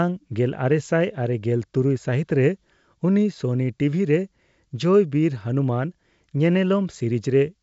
ᱜᱮᱞᱟᱨᱮᱥᱟᱭ ᱟᱨᱮᱜᱮᱞ ᱛᱩᱨᱩᱭ ᱥᱟᱹᱦᱤᱛ ᱨᱮ ᱩᱱᱤ ᱥᱚᱱᱤ ᱴᱤᱵᱷᱤ ᱨᱮ ᱡᱚᱭ ᱵᱤᱨ ᱦᱚᱱᱩᱢᱟᱱ ᱧᱮᱱᱮᱞᱚᱢ ᱥᱤᱨᱤᱡᱽ ᱨᱮ